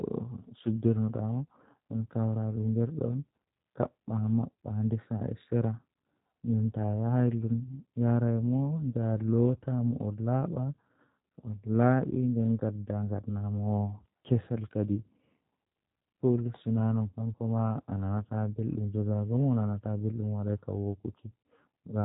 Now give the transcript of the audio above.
'Install' kadi. Wakkil ngal, foti